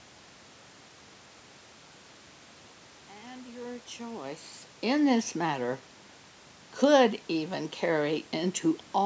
in your path. And your choice in this matter could even carry into